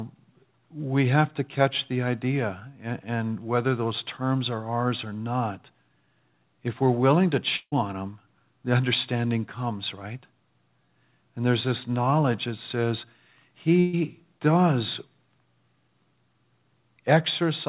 we have to catch the idea, and, and whether those terms are ours or not, if we're willing to chew on them, the understanding comes, right? And there's this knowledge that says, He does exercise